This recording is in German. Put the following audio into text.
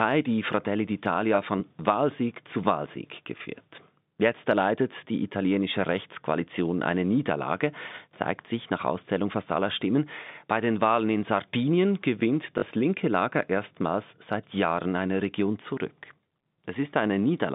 die Fratelli d'Italia, von Wahlsieg zu Wahlsieg geführt. Jetzt erleidet die italienische Rechtskoalition eine Niederlage, zeigt sich nach Auszählung fast aller Stimmen. Bei den Wahlen in Sardinien gewinnt das linke Lager erstmals seit Jahren eine Region zurück. Es ist eine Niederlage,